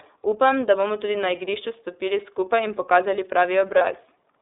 Upam, da bomo tudi na igrišču stopili skupaj in pokazali pravi obraz.